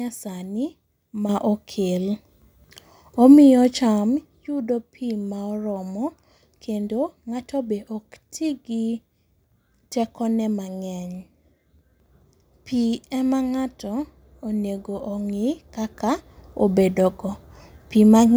manyasni ma okel, omiyo cham yudop pi ma oromo kendo ng'ato be okti gi tekone mang'eny. Pi ema ng'ato onego ong'i kaka obedogo, pi